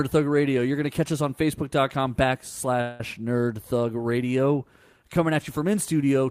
Thug Radio. You're going to catch us on Facebook.com backslash Nerd Thug Radio, coming at you from in studio